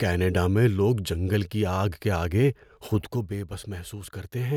Canada میں لوگ جنگل کی آگ کے آگے خود کو بے بس محسوس کرتے ہیں۔